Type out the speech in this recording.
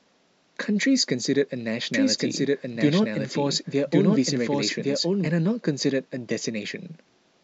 countries considered a nationality do not enforce their own visa regulations and are not considered a destination